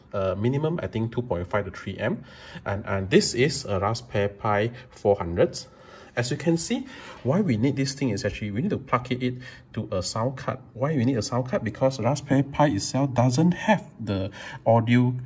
uh, minimum I think 2.5 to 3 M, and and this is a Raspberry Pi 400. As you can see, why we need this thing is actually we need to plug it to a sound card. Why we need a sound card? Because Raspberry Pi itself doesn't have the audio